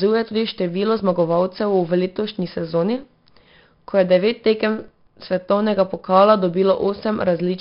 tudi število zmagovalcev v letošnji sezoni, ko je devet tekem svetovnega pokala dobilo osem različnih